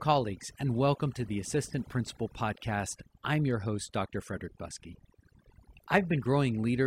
colleagues, and welcome to the Assistant Principal Podcast. I'm your host, Dr. Frederick Buskey. I've been growing leaders